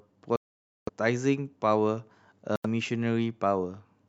proselytising power a missionary power